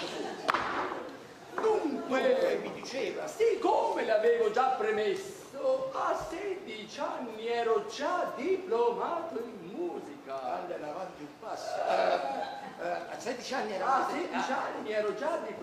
sopra. Dunque, mi diceva, siccome l'avevo già premesso, a 16 anni ero già diplomato in musica. Andiamo avanti un passo. Uh, uh, a 16 anni ero... A 16 anni ero già